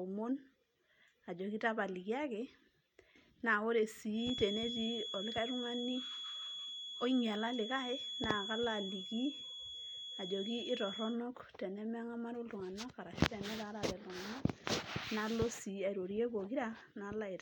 aomon ajoki tapalikiaki, na ore si tenetii olikae tung'ani oinyala likae, naa kalo aliki, ajoki itorronok tenemeng'amaro iltung'anak arashu tenetaarate iltung'anak, nalo si airorie pokira, nalo